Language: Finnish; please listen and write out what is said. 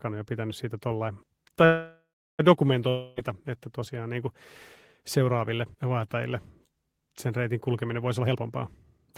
jakanut ja pitänyt siitä tollain, tai dokumentoinut sitä, että tosiaan niin kuin seuraaville vaeltajille sen reitin kulkeminen voisi olla helpompaa.